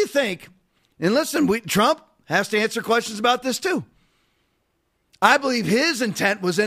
think? And listen, we, Trump has to answer questions about this too. I believe his intent was